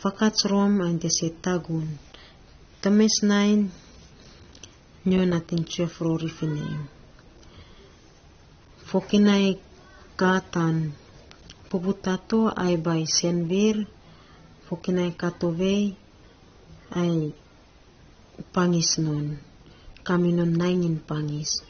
faakats rom ai nyi te see tagun. Tee mes nainy nyo natiny tsue of rori fi nei, fokinai kaa tan puputaa to ai bainy seviir, fokinai kaa tovei ai pangis non kaa minon nainy iny pangis.